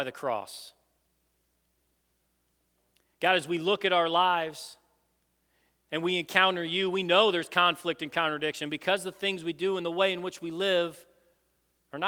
the cross. God, as we look at our lives and we encounter you, we know there's conflict and contradiction because the things we do and the way in which we live are not